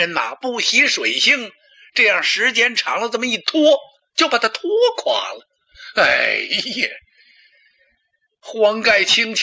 人马，不习水性。这样时间长了，这么一拖，就把他拖垮了。哎呀！黄盖轻